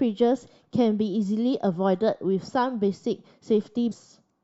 breaches can be easily avoided with some basic safety measures